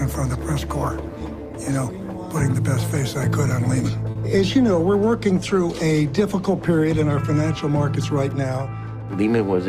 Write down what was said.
in front of the press corps, you know, putting the best face I could on Lehman. As you know, we're working through a difficult period in our financial markets right now. Lehman was